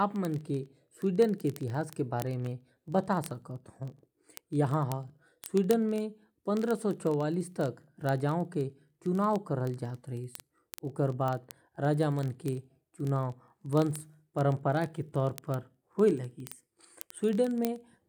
स्विट्जरलैंड के तीन आधिकारिक भाषा हावयं- जर्मन, फ्रेंच, अउ इतालवी। स्विट्जरलैंड के राजधानी बर्न हवय। स्विट्जरलैंड के प्रमुख शहर म Zurich, Geneva, Basel, Interlaken, Lausanne, अउ लुत्सरन सामिल हे। स्विट्जरलैंड म घड़ी, पनीर, अउ